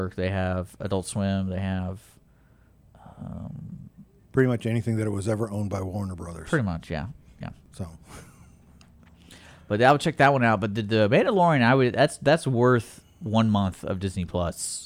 They have Adult Swim. They have um, pretty much anything that it was ever owned by Warner Brothers. pretty much, yeah, yeah. So but I will check that one out. But the, the Mandalorian, I would that's that's worth one month of Disney Plus